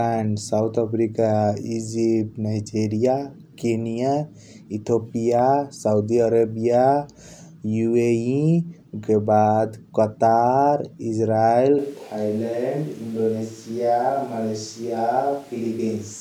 South Africa, Egypt, Nigeria, Kenya, Ethiopia, Saudi Arabia, UAE, उके बाद Qatar, Israel, Thailand, Indonesia, Malaysia, Philippines.